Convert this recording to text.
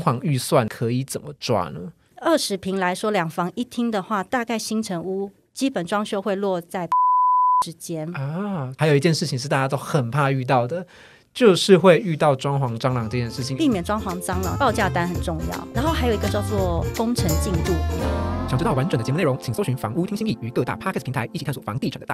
潢预算可以怎么抓呢？二十平来说，两房一厅的话，大概新城屋基本装修会落在之间啊。还有一件事情是大家都很怕遇到的，就是会遇到装潢蟑螂这件事情。避免装潢蟑螂，报价单很重要。然后还有一个叫做工程进度表。想知道完整的节目内容，请搜寻“房屋听心意”与各大 p o r k e s t 平台，一起探索房地产的大